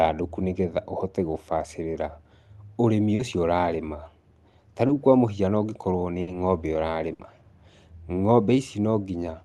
nĩgetha ũhote gũbacĩrĩra ũrĩmi ũcio ũrarĩma. Ta rĩu kwa mũhiano ũngĩkorwo nĩ ng'ombe ũrarĩma, ng'ombe ici no nginya